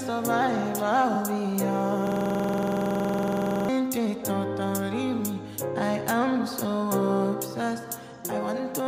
Survival. I'll be honest loving did totally me I am so obsessed I want